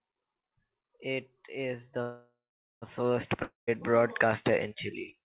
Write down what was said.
It is the first private broadcaster in Chile.